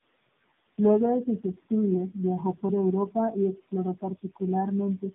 Luego de sus estudios, viajó por Europa y exploró particularmente